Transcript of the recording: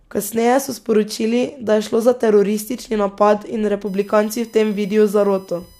Kasneje so sporočili, da je šlo za teroristični napad in republikanci v tem vidijo zaroto.